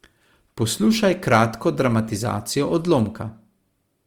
Poslušaj kratko dramatizacijo odlomka.